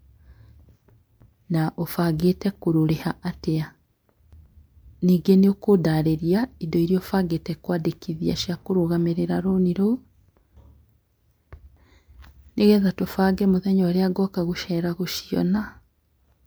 na úũangĩte kũrũrĩha atĩa ,ningĩ nĩũkundarĩria indo iria ũbangĩte kwandĩkithia cia kũrũgamĩrĩra rũni rũu, nĩgetha tũbange mũthenya ũrĩa ngonga gũcera gũciona.''